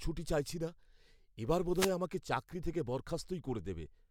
ছুটি চাইছি না। এবার বোধহয় আমাকে চাকরি থেকে বরখাস্তই করে দেবে।